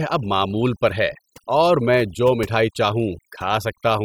اب معمول پر ہے اور میں جو میٹھائی چاہوں کھا سکتا